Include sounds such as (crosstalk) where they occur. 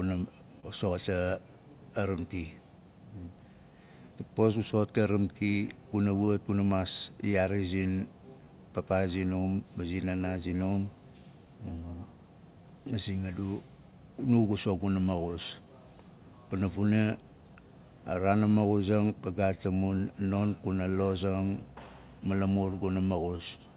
guna wat guna maas yaari zin papaa zinum ma zin nanaa zinum (noise) masing adu gu so guna mzus pana vuna a raan a maxuzang ka gaat amun non kuna lozang (noise) ma lamur guna maxus